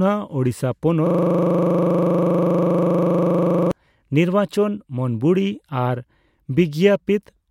ᱳᱰᱤᱥᱟ ᱯᱚᱱᱚᱛ ᱱᱤᱨᱵᱟᱪᱚᱱ ᱢᱚᱱᱵᱚᱲᱤ ᱟᱨ ᱵᱤᱜᱽᱭᱟᱸᱯᱤᱛ